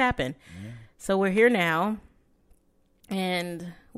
happen. Yeah. So we're here now, and